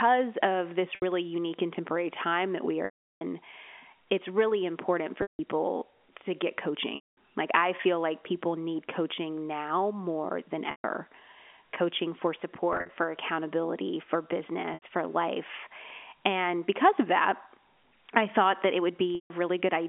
because of this really unique and temporary time that we are in, it's really important for people to get coaching. Like, I feel like people need coaching now more than ever coaching for support, for accountability, for business, for life. And because of that, I thought that it would be really good